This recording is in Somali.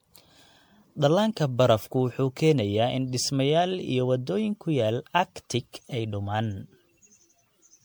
Dhallaanka barafku wuxuu keenayaa in dhismayaal iyo waddooyin ku yaal Arctic ay dumaan.